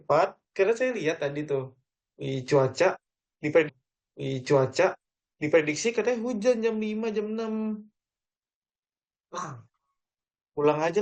cepat, karena saya lihat tadi tuh, wih, cuaca diprediksi katanya hujan jam lima jam enam Wah, pulang aja